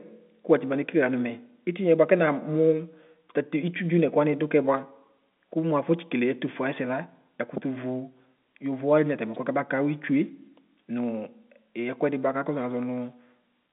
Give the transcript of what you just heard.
kʋ watsi banekele lanʋ mɛ ɩtinɛ bʋakɛ namʋ mɔ tate ɩtsʋdʒi nɛkʋ wani dokɛ bva kʋmʋ aƒɔtsi kele ɛtʋfʋe ayɛsɛ la yakʋtʋ yovo wani atami ɛku kaba kawʋ ɩtsʋe nʋ ɛkʋɛdi kakɔnaʒɔnʋ